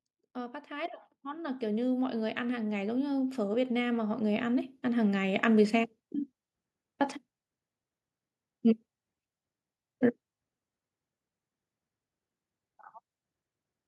ờ, pad thái là món là kiểu như mọi người ăn hàng ngày giống như phở Việt Nam mà mọi người ăn ấy ăn hàng ngày ăn buổi sáng pad thái. Ừ.